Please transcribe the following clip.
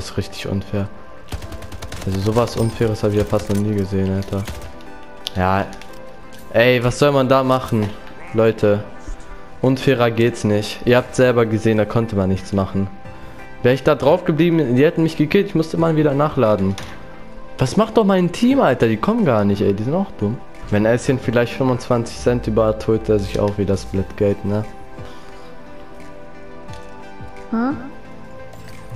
das ist richtig unfair. Also sowas Unfaires habe ich ja fast noch nie gesehen, Alter. Ja. Ey, was soll man da machen? Leute. Unfairer geht's nicht. Ihr habt selber gesehen, da konnte man nichts machen. Wäre ich da drauf geblieben, die hätten mich gekillt. Ich musste mal wieder nachladen. Was macht doch mein Team, Alter? Die kommen gar nicht, ey. Die sind auch dumm. Wenn Elschen vielleicht 25 Cent über holt er sich auch wieder Splitgate, ne? Hm?